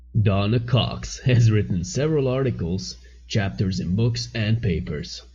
Donna Cox has written several articles, chapters in books and papers.